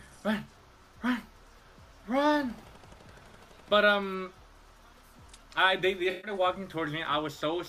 Run! Run! Run! But, um... I, they, they walking towards me. I was so